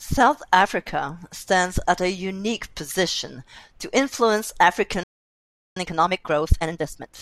South Africa stands at a unique position to influence African economic growth and investment.